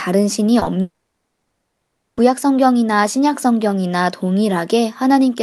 다른 신이 없느니라. 구약 성경이나 신약 성경이나 동일하게 하나님께서는